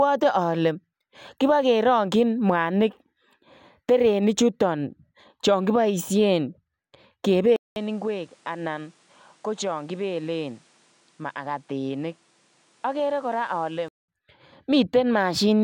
abwatii ale kibakerangyyin mwanik terenik chutoon chaan kibaisheen kebeleen ngweek anan chaang kibelen magtinik agere kole miten mashinisheek